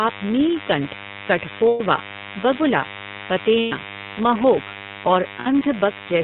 आप नीलकंठ, कठफोड़वा, बगुला, पतेना, महोख और अन्धबक